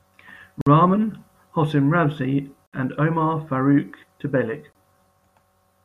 Rahman, Hossam Ramzy and Omar Faruk Tekbilek.